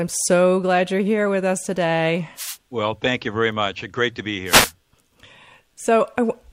I'm so glad you're here with us today. Well, thank you very much. Great to be here. So I,